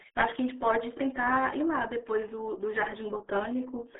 Eu acho que a gente pode tentar ir lá depois do, do Jardim Botânico.